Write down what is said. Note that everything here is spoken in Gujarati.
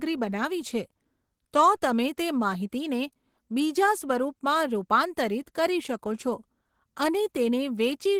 બનાવી છે, તો તમે તે માહિતીને બીજા સ્વરૂપમાં રૂપાંતરિત કરી શકો છો અને તેને વેચી